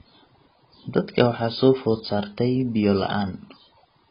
Dadka waxaa soo food saartay biyo la'aan.